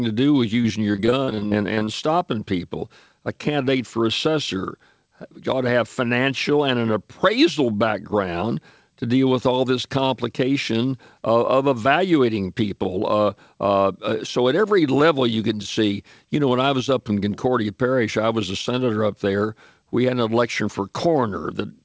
to do with using your gun and, and, and stopping people. A candidate for assessor uh, ought to have financial and an appraisal background to deal with all this complication uh, of evaluating people. Uh, uh, uh, so at every level, you can see. You know, when I was up in Concordia Parish, I was a senator up there. We had an election for coroner, that